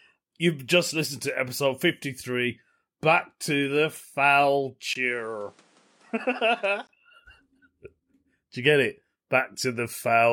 You've just listened to episode 53 Back to the Fowl-Ture. Do you get it? Back to the